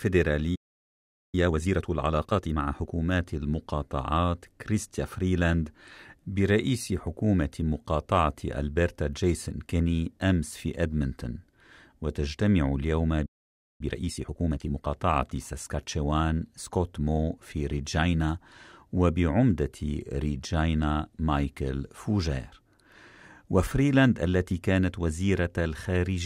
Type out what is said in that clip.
الفيدرالية وزيرة العلاقات مع حكومات المقاطعات كريستيا فريلاند برئيس حكومة مقاطعة ألبرتا جيسون كيني أمس في أدمنتون وتجتمع اليوم برئيس حكومة مقاطعة ساسكاتشوان سكوت مو في ريجاينا وبعمدة ريجاينا مايكل فوجير وفريلاند التي كانت وزيرة الخارجية